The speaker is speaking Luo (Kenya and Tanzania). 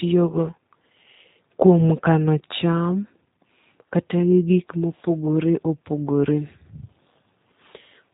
go kuom kano cham kata gi gik mopogore opogore.